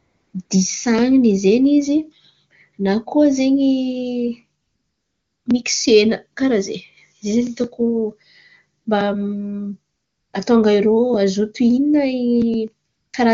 disanina zen̈y izy na koa mixena karà zen̈y. Zay zen̈y no hitako mba hahatônga irô mazoto hihinà